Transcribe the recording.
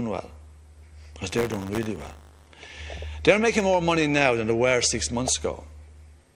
well, because they're doing really well. They're making more money now than they were six months ago,